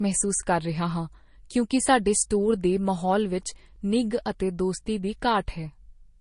ਮਹਿਸੂਸ ਕਰ ਰਿਹਾ ਹਾਂ ਕਿਉਂਕਿ ਸਾਡੇ ਸਟੋਰ ਦੇ ਮਾਹੌਲ ਵਿੱਚ ਨਿੱਘ ਅਤੇ ਦੋਸਤੀ ਦੀ ਘਾਟ ਹੈ।